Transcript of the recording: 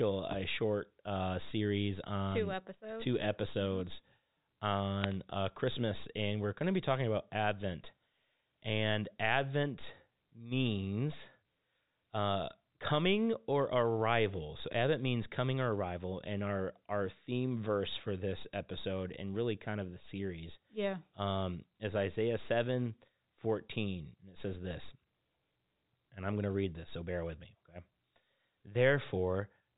a short uh, series on two episodes, two episodes on uh, Christmas, and we're going to be talking about Advent, and Advent means uh, coming or arrival. So Advent means coming or arrival, and our our theme verse for this episode, and really kind of the series, yeah, um, is Isaiah seven. 14 and it says this and I'm going to read this, so bear with me. Okay. Therefore,